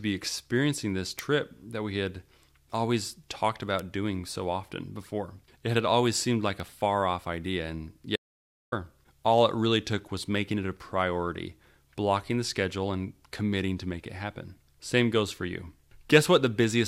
be experiencing this trip that we had always talked about doing so often before. It had always seemed like a far off idea, and yet were. All it really took was making it a priority, blocking the schedule, and committing to make it happen. Same goes for you. Guess what the busiest